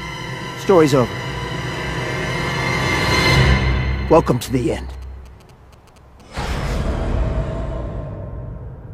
Story's over. Welcome to the end.